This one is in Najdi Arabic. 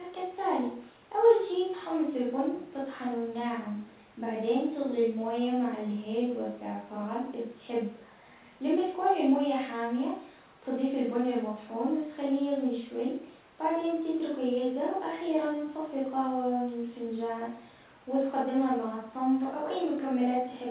كالتالي. اول شيء تحمص البن تطحنه الناعم. بعدين تغلي الموية مع الهيل والزعفران إذا تحب. لما تكون الموية حامية تضيفي البني المطحون وتخليه يغلي شوي. بعدين تتركه يهدا واخيرا تصفي القهوة في فنجان وتقدمها مع التمر او اي مكملات